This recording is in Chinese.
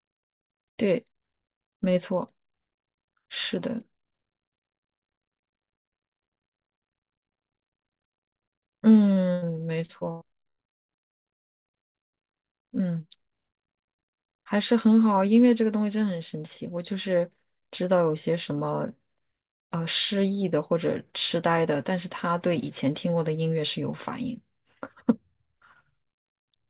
对，没错，是的，嗯，没错，嗯，还是很好。音乐这个东西真的很神奇，我就是知道有些什么呃失忆的或者痴呆的，但是他对以前听过的音乐是有反应。